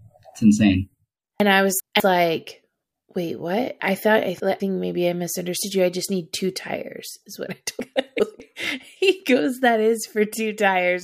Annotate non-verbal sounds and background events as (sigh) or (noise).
insane. And I was like, wait, what? Like, I thought, I think maybe I misunderstood you. I just need two tires, is what I (laughs) told the guy. he goes, that is for two tires.